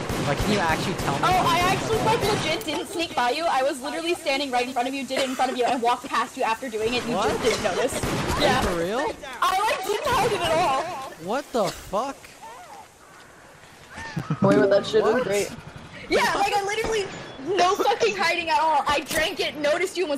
Like, can you actually tell me? Oh, I actually like legit didn't sneak by you. I was literally standing right in front of you, did it in front of you, and walked past you after doing it. You what? just didn't notice. Yeah. for real? I like didn't hide it at all. What the fuck? Boy, that shit was great. Yeah, like I literally no fucking hiding at all. I drank it, noticed you, and was